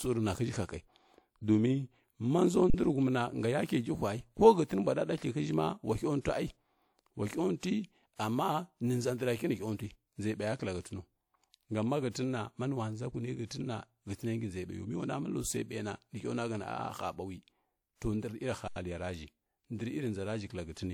tsəlvi və na həʒhi hahəy dumin man ndʒa ndwi rə humi ko hətən mbwa ɗadathla’ həʒhə wa hya nthwa ai wa hyantwə amma nə ndʒa dəghra nə nə hya nthwai ndʒə baya kəlla hətan gam ma hətəna ma nuwci ndʒa hənə hətəna hətənə ngi ndʒə ɓoyu mi wana məllə swai bai na nə hya nwo kaha na a-a ha ɓawai to ndəghr iriya halləya ra ʒhi ndəghr iri ndʒa ra ʒhi ndəghrə ira ndʒara ʒhi kəlla hətəni